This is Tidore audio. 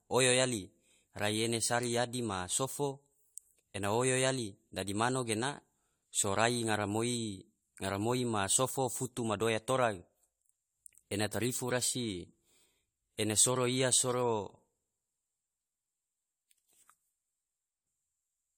oyo yali, rai ene sari yadi ma sofo ena oyo yali dadi mano gena, sorai ngaramoi ma sofo futu madoya tora ena tarifu rasi ena soro iya soro